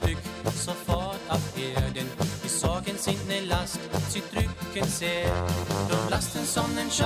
Glück sofort auf Erden. Die Sorgen sind ne Last, sie drücken sehr. Doch lass den Sonnenschein